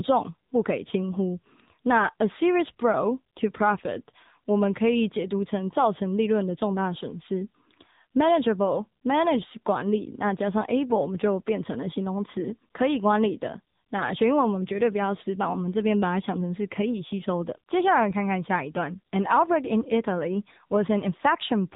重，不可以轻忽。那 a serious b r o to profit，我们可以解读成造成利润的重大损失。Manageable manage 是管理，那加上 able 我们就变成了形容词，可以管理的。那学英文我们绝对不要死板，我们这边把它想成是可以吸收的。接下来看看下一段，An outbreak in Italy was an infection